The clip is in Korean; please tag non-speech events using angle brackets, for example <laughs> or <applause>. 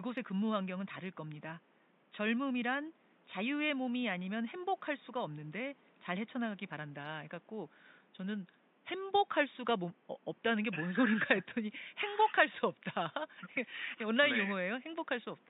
그곳의 근무 환경은 다를 겁니다. 젊음이란 자유의 몸이 아니면 행복할 수가 없는데 잘 헤쳐나가기 바란다. 해갖고 저는 행복할 수가 뭐, 어, 없다는 게 뭔 소린가 했더니 행복할 수 없다. <laughs> 온라인 네. 용어예요. 행복할 수 없다.